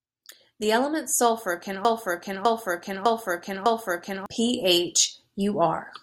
The element sulfur can